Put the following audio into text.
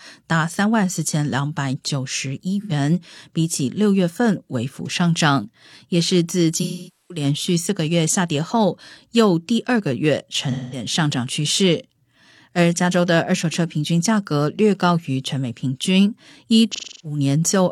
达三万四千两百九十一元，比起六月份微幅上涨，也是自今连续四个月下跌后，又第二个月呈上涨趋势。而加州的二手车平均价格略高于全美平均，一至年旧